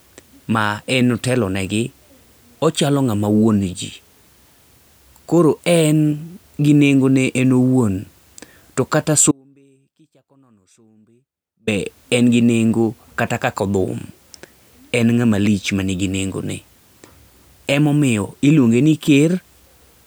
ma en otelo ne gi ,ochalo ng'ama wuon ji ,kor en gi nengo ne en owuon to kata be en gi nengo kata kako thum, en ngama lich mani gi nengo ne emomiyo iluonge ni ker.